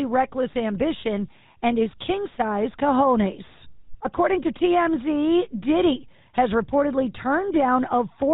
reckless ambition, and his king size cojones. According to TMZ, Diddy has reportedly turned down a